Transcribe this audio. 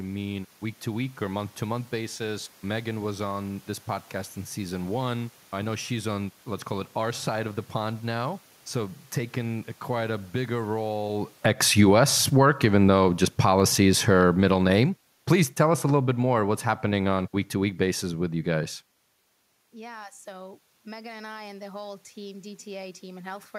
mean? Week to week or month to month basis? Megan was on this podcast in season one. I know she's on, let's call it our side of the pond now. So, taking quite a bigger role ex US work, even though just policy is her middle name. Please tell us a little bit more what's happening on week to week basis with you guys. Yeah. So, Megan and I and the whole team, DTA team and Healthware